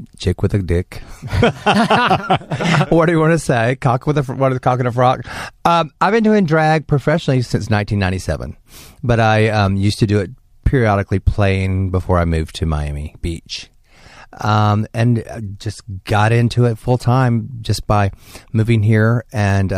Chick with a dick. what do you want to say? Cock with a what is cock in a frock? Um, I've been doing drag professionally since 1997, but I um, used to do it periodically playing before I moved to Miami Beach. Um, and uh, just got into it full time just by moving here. And